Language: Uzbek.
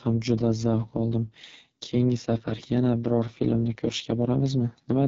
ham juda zavq oldim keyingi safar yana biror filmni ko'rishga boramizmi nima